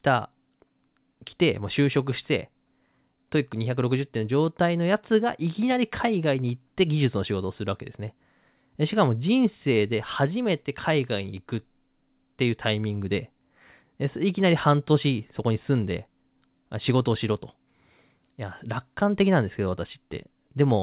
た、来て、もう就職して、トイック260点の状態のやつがいきなり海外に行って技術の仕事をするわけですね。しかも人生で初めて海外に行くっていうタイミングで、いきなり半年そこに住んで仕事をしろと。いや、楽観的なんですけど、私って。でも、